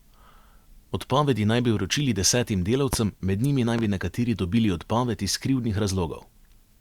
Odpovedi naj bi vročili desetim delavcem, med njimi naj bi nekateri dobili odpoved iz krivdnih razlogov.